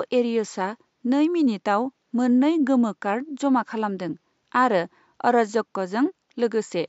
एरियसआ नै मिनिटाव मोननै गोमो कार्ड जमा खालमादों आरो अर'ज्क'जों लोगोसे